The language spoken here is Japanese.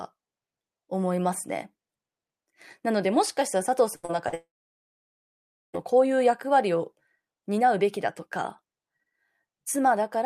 思いますね。なのでもしかしたら佐藤さんの中でのこういう役割を担うべきだとか妻だか